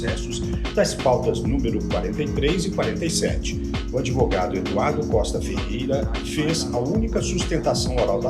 processos das pautas número 43 e 47. O advogado Eduardo Costa Ferreira fez a única sustentação oral da